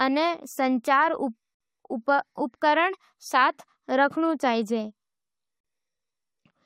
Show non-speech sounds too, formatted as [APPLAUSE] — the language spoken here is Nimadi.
अने संचार [HESITATION] उपकरण साथ राखूं।